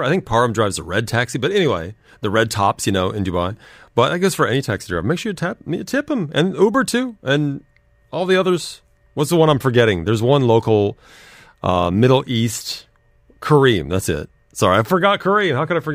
I think Parham drives a red taxi, but anyway, the red tops, you know, in Dubai. But that goes for any taxi driver. Make sure you tap, tip them, and Uber too, and all the others. What's the one I'm forgetting? There's one local uh, Middle East, Careem. That's it. Sorry, I forgot Careem. How could I forget